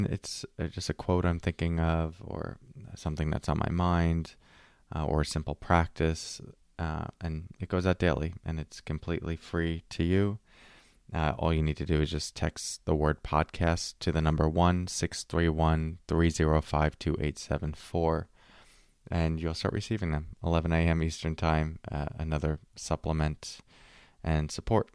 it's uh, just a quote I'm thinking of, or something that's on my mind, uh, or a simple practice. Uh, and it goes out daily, and it's completely free to you. Uh, all you need to do is just text the word podcast to the number 1631 305 2874, and you'll start receiving them 11 a.m. Eastern Time, uh, another supplement and support